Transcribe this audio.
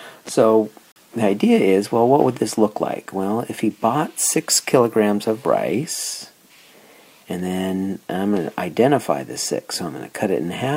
So the idea is well, what would this look like? Well, if he bought six kilograms of rice, and then I'm going to identify the six, so I'm going to cut it in